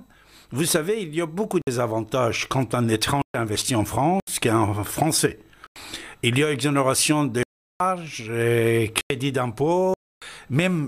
Vous savez, il y a beaucoup des avantages quand un étranger investit en France qu'un Français. Il y a exonération des charges, et crédit d'impôt, même